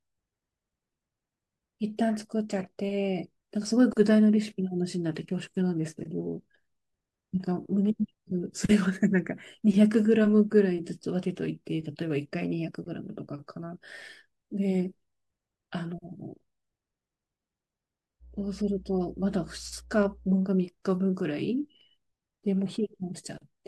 一旦作っちゃって、なんかすごい具材のレシピの話になって恐縮なんですけど、なんか胸肉、それをねなんか 200g ぐらいずつ分けといて、例えば1回 200g とかかな。で、あの、そうすると、まだ2日分か3日分ぐらい、でもう火を通しちゃっ